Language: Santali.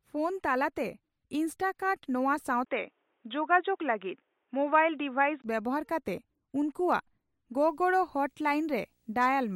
ᱯᱷᱳᱱ ᱛᱟᱞᱟᱛᱮ ᱤᱱᱥᱴᱠᱟᱨᱴᱼᱱᱚᱣᱟ ᱥᱟᱣᱛᱮ ᱡᱳᱜᱟᱡᱳᱜ ᱞᱟᱹᱜᱤᱫ, ᱢᱳᱵᱟᱭᱤᱞ ᱰᱤᱵᱷᱟᱭᱤᱥ ᱵᱮᱣᱦᱟᱨ ᱠᱟᱛᱮ ᱩᱱᱠᱩᱣᱟᱜ ᱜᱚᱼᱜᱚᱲᱚ ᱦᱚᱴᱞᱟᱭᱤᱱᱨᱮ ᱰᱟᱭᱟᱞ